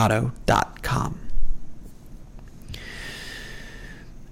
RockAuto.com.